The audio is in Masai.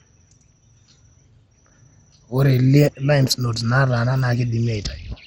ore lymph nodes nataana na kindimi aitayu.